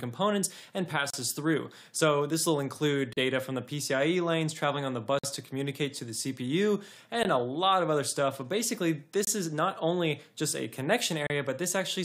components and passes through. So this will include data from the PCIe lanes traveling on the bus to communicate to the CPU and a lot of other stuff. But basically, this is not only just a connection area, but this actually